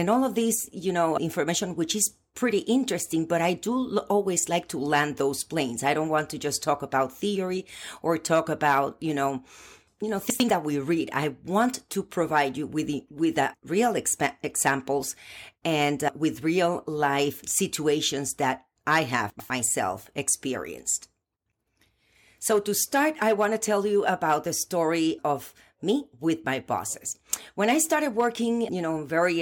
and all of this, you know, information, which is pretty interesting, but I do l- always like to land those planes. I don't want to just talk about theory or talk about, you know, you know, things that we read. I want to provide you with, the, with the uh, real exp- examples and uh, with real life situations that I have myself experienced. So to start, I want to tell you about the story of me with my bosses. When I started working, you know, very